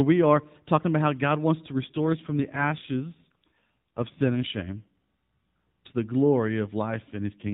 we are talking about how God wants to restore us from the ashes of sin and shame to the glory of life in His